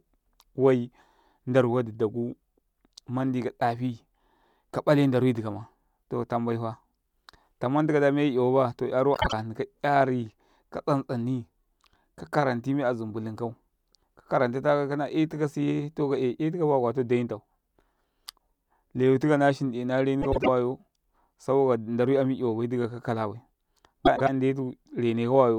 kawai ndara wadi dagu mandi ka dafi dikama 'yaru aka hni ka 'yari ka ka karanti mey a zumbulum tikau ka karantika lukunta, leutika nashinde narenutika wayo saboka ndaruy ami 'yawabai dikau kakalabai 'yawabai dika